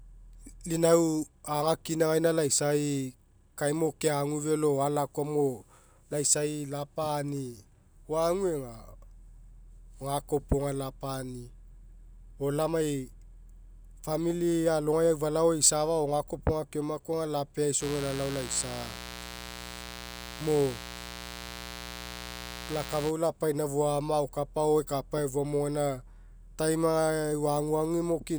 Lau inau aga akina aga aisai kaimo keagu felo o alakoa no laisai lapa'ani oaguega gakoa io poga lapa'ani lanai famili alogai aufalao eisafa o gakoa iopoga keoma koaga lapea aisoge lalao laisai mo la akafau lapaina foama o kapao ekapa mo efua mo gaina time aga eu aguageme kina